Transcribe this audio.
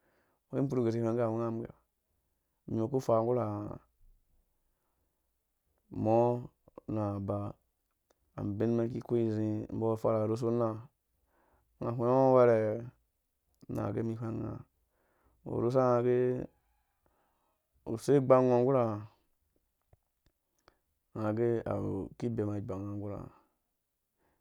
mbɔ mi korhuguse ni hweng gɛ nga mi ge ah mi we ku fa ngurha nga? Mɔ na ba abin mɛn ki ku zimbo farha rhusu na ngɔ hwengo werha? Na gɛ mi hwenga mbɔ rhusa nga gɛ use gbang ngɔ ngurhanga? Agɛ wu ki bema igbang mɛn ngurhanga